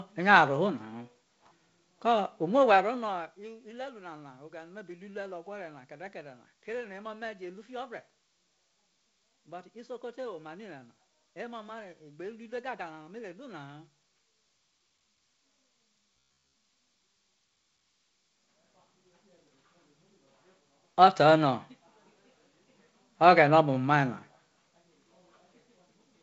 nya naro no̠ ho̠ ko̠ omu owhe̠ e̠ro ino̠ oghe̠re̠ no̠ me bi ruo irueru ogwere̠ na ke̠ de̠ ke̠de̠ na ene̠ emo̠ me̠ je ru fiho vre̠ but isoko te woma nine emo̠ mai a gbe ruo iruo gaga no̠ ma re e lu na ha o̠tenn o̠ oghene o̠mo mai na